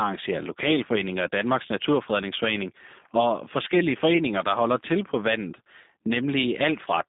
arrangerer lokalforeninger, Danmarks Naturfredningsforening og forskellige foreninger, der holder til på vandet, nemlig alt fra